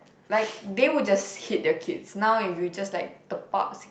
like they would just hit their kids now if you just like tepak sikit